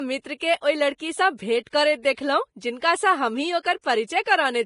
मित्रकेँ ओहि लड़कीसँ भेट करैत देखलहुँ जिनकासँ हमहि ओकर परिचय करौने